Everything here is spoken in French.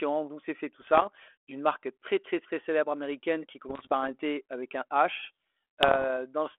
d'où c'est fait tout ça, d'une marque très, très, très célèbre américaine qui commence par un T avec un H. Euh, dans cet